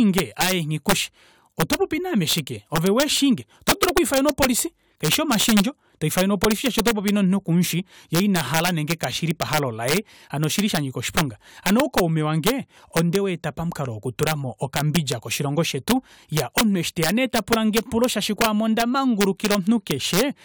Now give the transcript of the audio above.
oushiinge aaye nghikushi otopopi naame shike ove weeshinge otodulu okwiifanenwa opolifi kashifi omashendjo twiifanenwa opolifi shaashi otopopi nomunhu uhemushi yee inahala nenge kashili pahalo laye hano oshli shanyika oshiponga hano oukaume wange ondeweeta pamukalo wokutulamo okambidja koshilongo shetu iya omunhu eshi teya nee tapulange epulo shaashi kwaame ondamangulukila omunhu keshe